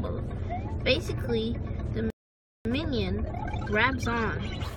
Basically, the minion grabs on